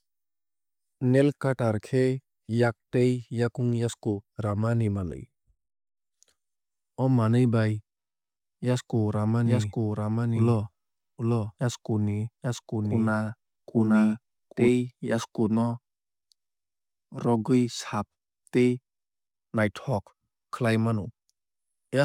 Nail cutter khe yak tei yakung yasku ramani manwui. O manwui bai yasku ramani ulo yasku ni kuna kuni tei yasku no rogwui saaf tei naithok khlai mano.